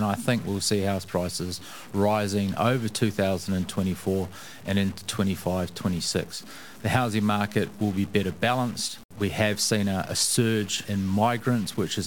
I think we'll see house prices rising over 2024 and into 25, 26. The housing market will be better balanced. We have seen a, a, surge in migrants, which is